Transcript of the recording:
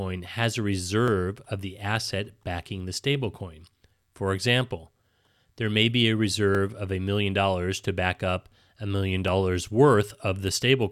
has a reserve of the asset backing the stablecoin. For example, there may be a reserve of a million dollars to back up a million dollars worth of the stablecoin.